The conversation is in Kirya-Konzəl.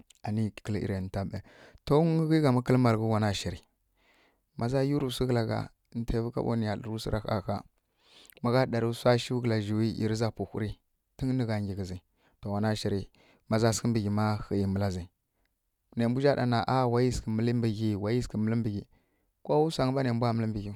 anirǝ kǝlǝ irinta ma tun ghi ghamǝ kǝlǝ malghu wana shiri maza yurǝ wsu kǝlagha ntǝvǝ kaɓo niya nmǝlǝ wsura ɦaaɦaa magha ɗari wsashi kǝlazjiwi rǝza pwu whuri tun nǝgha nghi ghǝzi to wana shiri maza sǝghǝmbǝ ghina ɦeiyi mǝlazi ne mbu zja ɗana ahh wayi sǝghǝ mǝlǝ mbe ghi wayi seghǝ mǝlǝ mbe ghi ko wuwsangyi ɓa ne mbwa mǝlǝ mbǝ ghiu